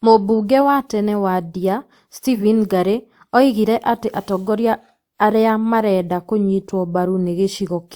Mũbunge wa tene wa Ndia, Stephen Ngare oigire atĩ atongoria arĩa marenda kũnyitwo mbaru nĩ gĩcigo